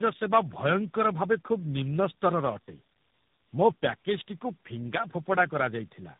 ସେବା ଭୟଙ୍କର ଭାବେ ଖୁବ୍ ନିମ୍ନ ସ୍ତରର ଅଟେ ମୋ ପ୍ୟାକେଜ୍‌ଟିକୁ ଫିଙ୍ଗାଫୋପଡ଼ା କରାଯାଇଥିଲା,